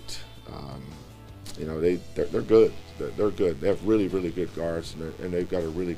Um, you know they they're, they're good. They're, they're, good. They have really really good guards, and, and they've got a really